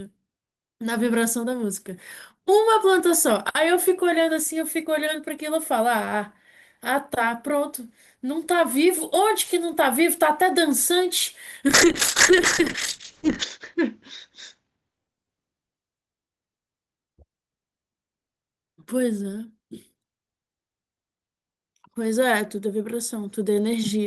na vibração da música. Uma planta só. Aí eu fico olhando assim, eu fico olhando para aquilo e falo, ah, ah, ah, tá, pronto. Não tá vivo. Onde que não tá vivo? Tá até dançante. Pois é, pois é, tudo é vibração, tudo é energia.